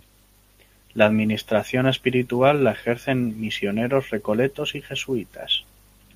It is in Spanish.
La administración espiritual la ejercen misioneros Recoletos y Jesuítas.